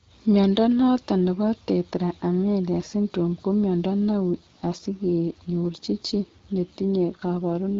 Mnyondo noton nebo Tetra amelia syndrome ko mnyondo neuui asige nyorchi chii netinye kabarunaik